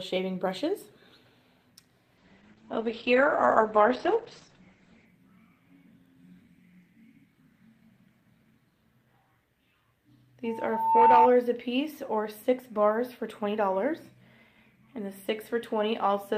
shaving brushes. Over here are our bar soaps. These are $4 a piece or 6 bars for $20. And the 6 for 20 also